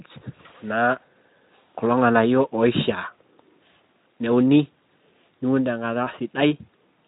naa kulo ng'anayio oishiaa neuni niun te nkata sidai